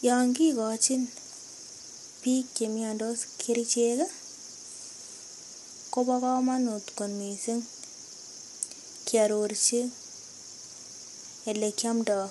Yon kigochin biik che miondos kerichek kobo komonut kot miisng kearorji ele kiamdo